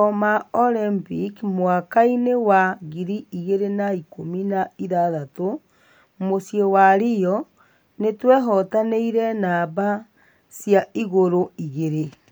ma Olympic mwaka-ĩnĩ wa ngiri igĩri na ikũmi na ithathatũ muciĩ wa rio, nĩ twehotanĩre namba cia igũrũ igĩrĩ